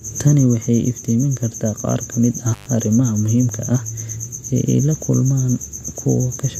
Tani waxay iftiimin kartaa qaar ka mid ah arrimaha muhiimka ah ee ay la kulmaan kuwa ka